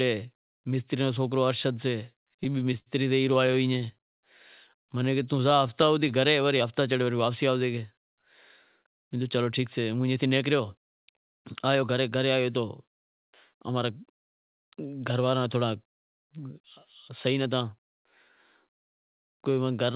مستری رو سوکرو ارشد سے ای آیو، موں نیں کہے، توں زا ہفتا ہوئی گھرے ہفتا چھیڑے پسے واپسی آوے، میں کیدہو چلو ٹھیک سے ہوں ایئں تھے نیکریو آیو گھرے گھرے آیو تو امارے گھر واڑاں تھوڑا صحیح نتھا، تو گھر